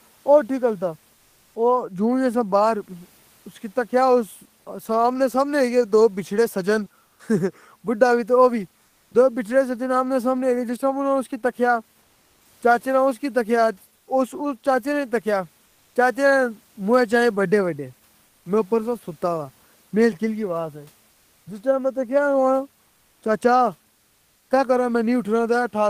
او اٹھی کھلتا, او جوں ای اساں باہر اُسکی تکیا آمنے سامنے ہوئی گئے دو بچھڑے سجن بڈا وی تہ او وی دو بچھڑے سجن آمنے سامنے ایک اسکی تکیا, چاچے نے اُسکی تکیا اُس اُس چاچے نے تکیا, چاچے موۓ چائے بڈے بڈے, میں اپر ساں ستا وا, مکی ہلکی ہلکی آواز آئی, جِس ٹیم میں تکیا چاچا کے کراں میں نئی اُٹھنا تہ